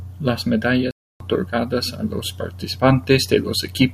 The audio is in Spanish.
Las medallas otorgadas a los participantes de los equipos